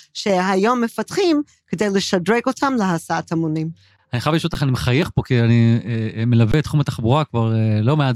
שהיום מפתחים, כדי לשדרג אותם להסעת המונים. אני חייב לשאול אותך, אני מחייך פה, כי אני אה, אה מלווה את תחום התחבורה כבר אה, לא מעט